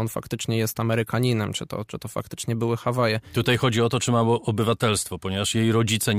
on faktycznie jest Amerykaninem, czy to, czy to faktycznie były Hawaje. Tutaj chodzi o to, czy ma obywatelstwo, ponieważ jej rodzice